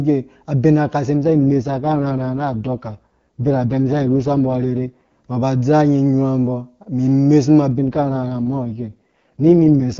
ikei abinakase mɛn saki mesa akarhãrhã na andoka birabɛ mi saki rhusa mbɔ arherhe mbo ba dzam inyũwã mbɔ mĩ mesu abina kase mɔ ha okei nĩ mĩ mesa